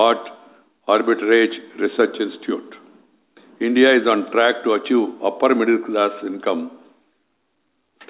Thought Arbitrage Research Institute. India is on track to achieve upper middle class income